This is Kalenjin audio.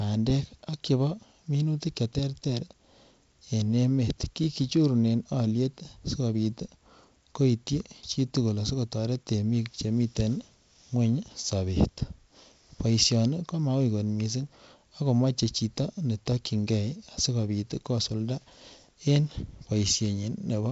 bandek ak chebo minutik che terter en emet. Kigee nyorunen olyet koityin chitugul asikotoret temik chemiten ngweny sobet. Boisioni ko ma uu kot missing ako moche chito ne tokyigee sikopit kosulda en boishenyin nebo